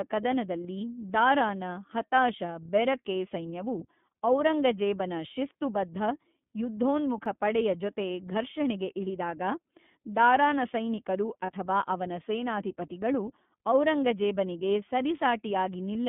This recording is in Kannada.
ಕದನದಲ್ಲಿ ದಾರಾನ ಹತಾಶ, ಬೆರಕೆ ಸೈನ್ಯವು ಔರಂಗಜೇಬನ ಶಿಸ್ತುಬದ್ಧ, ಯುದ್ಧೋನ್ಮುಖ ಪಡೆಯ ಜೊತೆ ಘರ್ಷಣೆಗೆ ಇಳಿದಾಗ, ದಾರಾನ ಸೈನಿಕರು ಅಥವಾ ಅವನ ಸೇನಾಧಿಪತಿಗಳು ಔರಂಗಜೇಬನಿಗೆ ಸರಿಸಾಟಿಯಾಗಿ